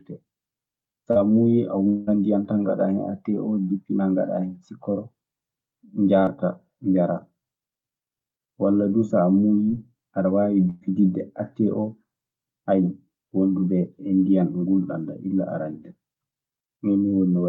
So a muuyii a wulnan ndiyan tan, ngaɗaa hen attee oo, njippinaa ngaɗaa hen sikkoro, njardaa njaraa. Walla duu so a muuyii aɗa waawi defididde attee oo, ayyo wondude e ndiyan ngulɗan ɗan illa arannde. Nii nii woni no